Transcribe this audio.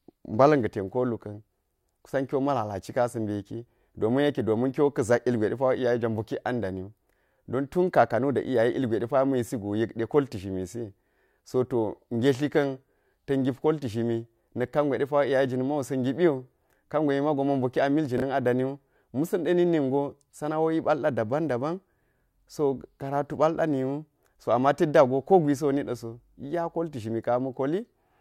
mbala̱n ga̱ tan ko lu ka̱n kusan kiwo malalaci ka̱u asa̱ mbeki domin yeke domin ke zak ilgwe depa iyaye jwa mbokik an daniwu. Don tun ka̱kanu da iyaye ilgwe depa ma̱ yisi go yek di kolti zhimisi, so to ngętli kan tęn ngip kolti zhimi nak kangwe depawo iyaye jina̱n mau sa̱ ngibiwu kangwe mimago ma mboki an miljina̱n a daniwu mus na̱de na̱kningo sana'o'i ɓal da daban daban, so karatu balɗa niwu to ama jeddago ko gwisiwu niɗa̱ so iya kolti zhimi ka̱n ama̱ koli